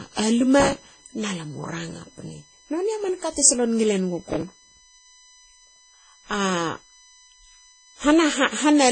lima. na lam u ranga pne. Noni a manka te solon ngil enguku. A ha- na hana